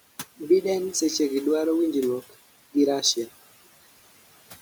Biden sechegi dwaro winjruok gi Russia